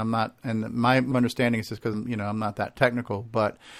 I'm not. And my my of understanding is just because I'm you know I'm not that technical. But